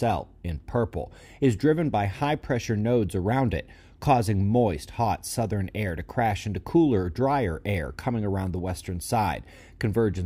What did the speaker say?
cell in purple is driven by high pressure nodes around it causing moist, hot southern air to crash into cooler, drier air coming around the western side. Convergence